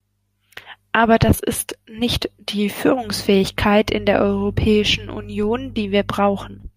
Aber das ist nicht die Führungsfähigkeit in der Europäischen Union, die wir brauchen.